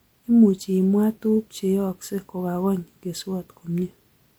Imuchi imwaa tuguk che yooksei kokakony keswot komye